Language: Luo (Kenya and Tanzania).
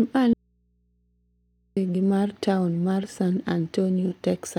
ane gi mar taon mar San Antonio, Texas